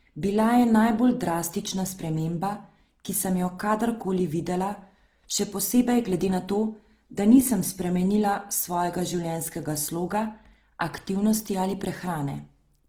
Bila je najbolj drastična sprememba, ki sem jo kadarkoli videla še posebej glede na to, da nisem spremenila svojega življenjskega sloga, aktivnosti ali prehrane.